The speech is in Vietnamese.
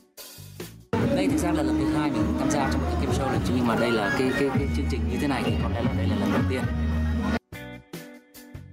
đây thực ra là lần thứ hai mình tham gia trong một cái game show này nhưng mà đây là cái cái, cái chương trình như thế này thì có lẽ là đây là lần đầu tiên